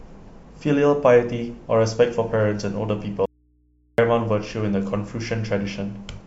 filial piety or respect for parents and older people paramount virtue in the Confucian tradition